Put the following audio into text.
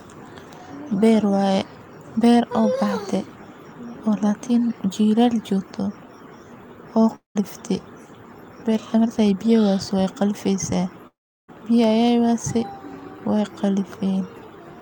Beer waye beer oo bahdee oo Lakin jilaal jogto oo khaliftee, beerta marka aay biya weyso way khalifeysa ,biya ayay waysee way khalifeen .